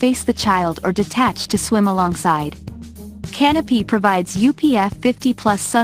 face the child or detach to swim alongside. Canopy provides UPF 50 plus sun